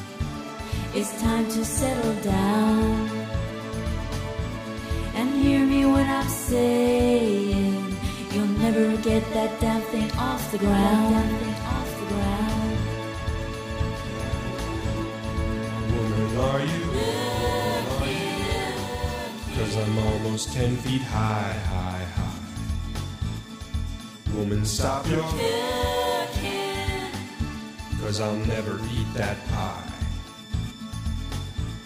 It's time to settle down. And hear me when I'm saying you'll never get that damn thing off the ground. Woman, are you? Cause I'm almost ten feet high, high, high. Woman, stop your cooking. Cause I'll never eat that pie.